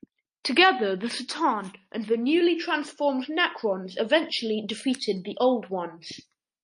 Together, the C'tan and the newly transformed Necrons eventually defeated the Old Ones.